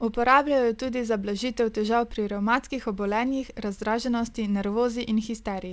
Uporabljajo jo tudi za blažitev težav pri revmatskih obolenjih, razdraženosti, nervozi in histeriji.